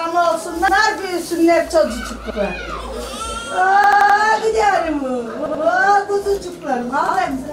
sağlam olsunlar, büyüsünler çocuklar. Aa giderim. Aa kuzucuklarım. Al emzir